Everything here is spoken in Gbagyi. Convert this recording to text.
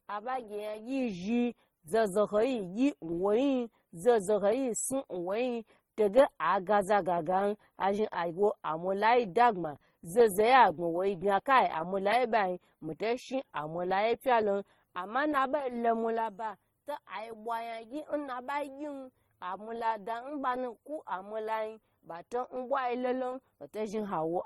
aba gye yagyi zhi zo zo yi gyi nwoyin yi zo zo yi si nwo yin yi tege agaza gagato azhi agye amula yi dagbma zaho zaho yi wa gba wo dage amula ye pya bayo n mito shi amula ye pya lon. Am n nabo lo mula ba to ayi bwa yangy n nabagyin amula da nbanu ku amula danbana ku amula yin bato bwa lo ata zhi agye